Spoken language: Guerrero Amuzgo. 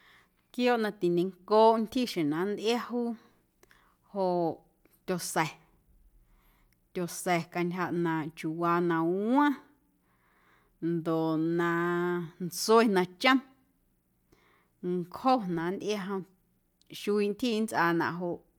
Quiooꞌ na tiñencooꞌ ntyji xjeⁿ na nntꞌia juu joꞌ tyosa̱, tyosa̱ cantyja ꞌnaaⁿꞌ chiuuwaa na waⁿ ndoꞌ na ntsue na chom ncjo na nntꞌia jom xuiiꞌ ntyji nntsꞌaanaꞌ joꞌ